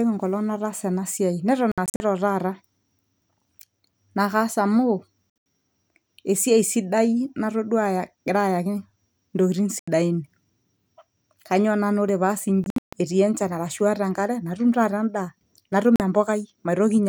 enkolong nataasa ena siai neton aasita otaata naa kaas amu esiai sidai natodua agira ayaki intokitin sidain kanyio naa naa ore paas inji etii enchan arashu aaata enkare natum taata endaa natum empokai maitoki